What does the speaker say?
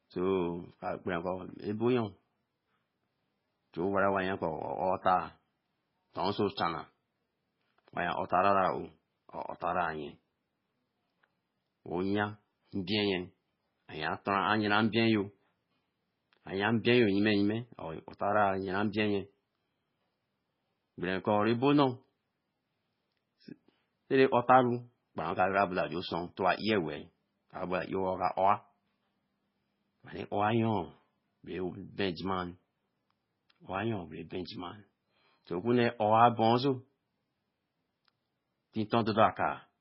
Sõõ ka kpira ko abo nyo nyo wai nya ko aõ o tãa to oso chama mas otarara áo Zola raye noo nya mbie aya lme ru oi olara aye bara be ota ão ka oa Bare oba ju dora aya mbie yo ime aya mbie nye Pro rebo não oso toa ec ota ye we abai dea Da nyo bee jima ani mmo layo be jima chu eku ne da be oso ntito do ba aãka